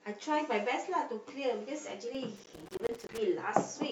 I try my best lah to clear because actually he given to me last week